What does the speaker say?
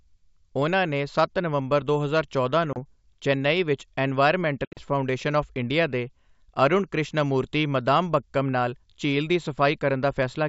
ਉਨ੍ਹਾਂ ਨੇ ਸੱਤ ਨਵੰਬਰ ਦੋ ਹਜ਼ਾਰ ਚੌਦਾਂ ਨੂੰ ਚੇਨਈ ਵਿੱਚ ਐਨਵਾਇਰਮੈਂਟਲਿਸਟ ਫਾਊਂਡੇਸ਼ਨ ਆਫ ਇੰਡੀਆ ਦੇ ਅਰੁਣ ਕ੍ਰਿਸ਼ਨਮੂਰਤੀਮਦਾਮਬਕਮ ਨਾਲ ਝੀਲ ਦੀ ਸਫ਼ਾਈ ਕਰਨ ਦਾ ਫੈਸਲਾ